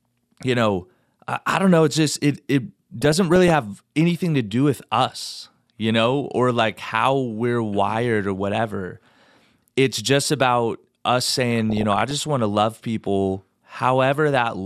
you know, I, I don't know. It's just it it doesn't really have anything to do with us, you know, or like how we're wired or whatever. It's just about us saying, you know, I just want to love people however that